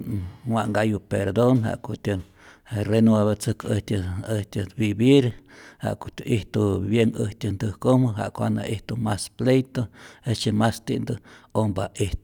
wa'nhkayu perdon jakutya't renuevatzäjku äjtyä äjtyät vivir, ja'kutyä ijtu bien äjtyä ntäjkojmä, ja'ku jana ijtu mas pleito, jejtzye mas ti'ntät ompa itpa.